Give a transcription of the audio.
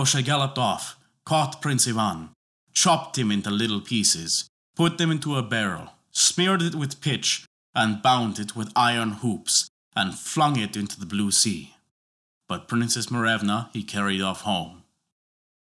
Koschei galloped off, caught Prince Ivan, chopped him into little pieces, put them into a barrel, smeared it with pitch, and bound it with iron hoops, and flung it into the blue sea. But Princess Morevna he carried off home.